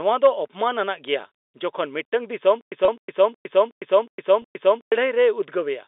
ᱱᱚᱣᱟᱫᱚ ᱚᱯᱚᱢᱟᱱ ᱟᱱᱟᱜ ᱜᱮᱭᱟ ᱡᱚᱠᱷᱚᱱ ᱢᱤᱫᱴᱟᱝ ᱫᱤᱥᱚᱢ ᱞᱟᱹᱲᱦᱟᱭ ᱨᱮᱭ ᱩᱫᱜᱟᱹᱣᱮᱭᱟ ᱾